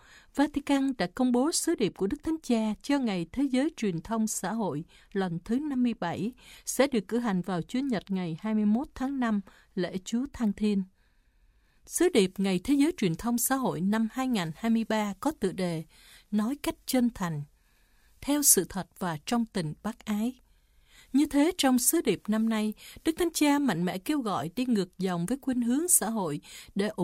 Vatican đã công bố sứ điệp của Đức Thánh Cha cho Ngày Thế giới Truyền thông Xã hội lần thứ 57, sẽ được cử hành vào Chủ nhật ngày 21 tháng 5, lễ Chúa Thăng Thiên. Sứ điệp Ngày Thế giới Truyền thông Xã hội năm 2023 có tựa đề Nói cách chân thành, theo sự thật và trong tình bác ái. Như thế, trong sứ điệp năm nay, Đức Thánh Cha mạnh mẽ kêu gọi đi ngược dòng với khuynh hướng xã hội để ủng